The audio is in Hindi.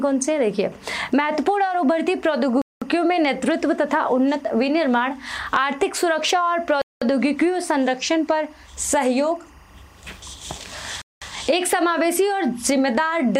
कौन से देखिए महत्वपूर्ण और उभरती प्रौद्योगिकियों में नेतृत्व तथा उन्नत विनिर्माण आर्थिक सुरक्षा और प्रौद्योगिकियों संरक्षण पर सहयोग एक समावेशी और जिम्मेदार